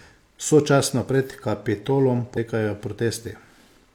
Sočasno pred Kapitolom potekajo protesti.